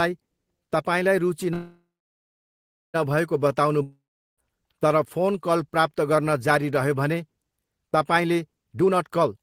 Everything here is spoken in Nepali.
तपाईँलाई रुचि नभएको बताउनुभयो, तर फोन कल प्राप्त गर्न जारी रह्यो भने, तपाईँले 'डु नट कल'